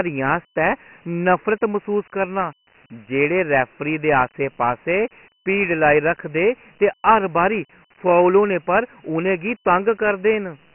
आस्तै नफरत मसूस करनां जेह्ड़े रेफरी दे आस्सै-पास्सै भीड़ लाई रखदे ते हर बारी फाउल होने पर उʼनें गी तंग करदे न।